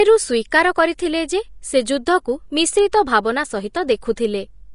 ସ୍ୱୀକାର କରିଥିଲେ ଯେ, ସେ ଯୁଦ୍ଧକୁ ମିଶ୍ରିତ ଭାବନା ସହିତ ଦେଖୁଥିଲେ ।